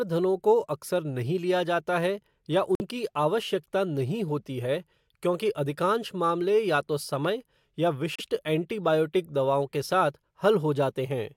को अक्सर नहीं लिया जाता है या उनकी आवश्यकता नहीं होती है क्योंकि अधिकांश मामले या तो समय या विशिष्ट एंटीबायोटिक दवाओं के साथ हल हो जाते हैं।